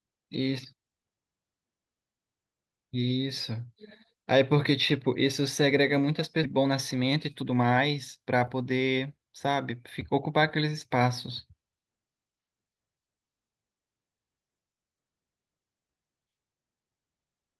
isso, isso. Aí porque, tipo, isso segrega muitas pessoas bom nascimento e tudo mais para poder, sabe, fi- ocupar aqueles espaços.